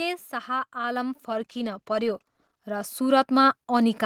शाह आलम फर्किन पऱ्यो र सुरतमा अनिकाल